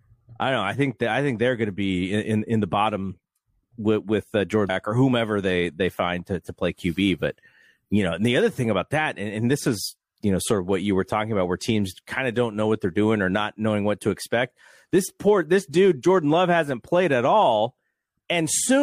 I don't know. I think that I think they're going to be in, in, in the bottom with, with uh, Jordan quarterback or whomever they they find to to play QB. But you know, and the other thing about that, and, and this is you know sort of what you were talking about, where teams kind of don't know what they're doing or not knowing what to expect. This poor this dude Jordan Love hasn't played at all, and soon